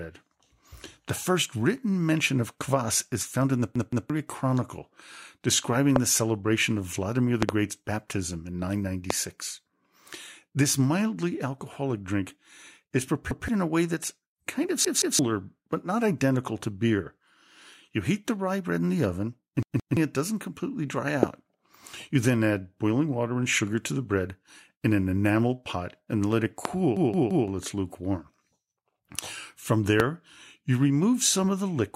bread. The first written mention of kvass is found in the primary chronicle describing the celebration of Vladimir the Great's baptism in 996. This mildly alcoholic drink is prepared in a way that's kind of similar, but not identical to beer. You heat the rye bread in the oven, ensuring it doesn't completely dry out. You then add boiling water and sugar to the bread in an enamel pot and let it cool till it's lukewarm. From there, you remove some of the liquid